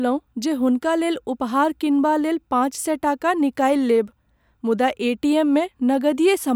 जे हुनकालेल उपहार किनबालेल पाँच सए टाका निकालि लेब मुदा एटीएममे नगदिए